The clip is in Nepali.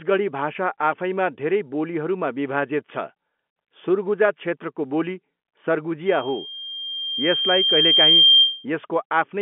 भाषा आफैमा धेरै बोलीहरूमा विभाजित छ, सुरगुजा क्षेत्रको बोली सर्गुजिया हो, यसलाई कहिलेकाहीँ यसको आफ्नै